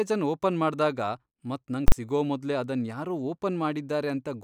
open ಮಾಡ್ದಾಗ ಮತ್ ನಂಗ್ ಸಿಗೋ ಮೊದ್ಲೇ ಅದನ್ ಯಾರೋ ಓಪನ್ ಮಾಡಿದ್ದಾರೆ ಅಂತ